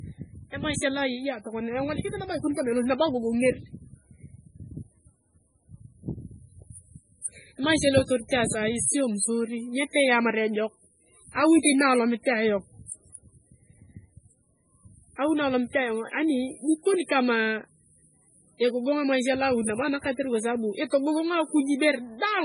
Emaisha loa ayei ayong tokona engolikinit ayong tokona sio mzuri, nyete ayong atamar ejok, awi tani na alomit ayong, awi na alomit ayong, yani nikoni kama, egogong emaisha nabo lua awi anakang kotere kwa sabu etogogong akuj ibore daang.